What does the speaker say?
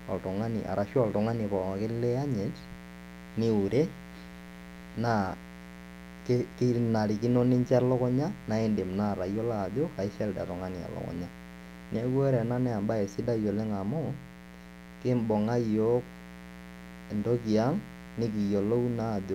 oltung'ani pookin liiyanyit niure naa kenarikino nincho elukunya naa indiim naa atayiolo ajo kaisho elde tung'ani elukunya neeku ore ena naa embaye sidai oleng amu kimbung'a iyiook entoki aang nikiyiolou naajo